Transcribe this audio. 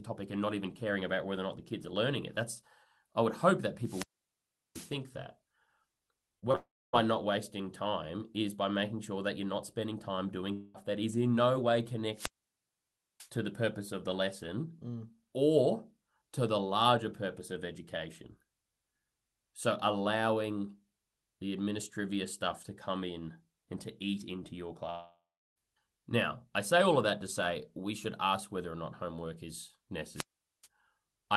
topic and not even caring about whether or not the kids are learning it. That's I would hope that think that. What by not wasting time is by making sure that you're not spending time doing stuff that is in no way connected to the purpose of the lesson mm. or to the larger purpose of education. So allowing the administrivia stuff to come in and to eat into your class Now, I say all of that to say we should ask whether or not homework is necessary. I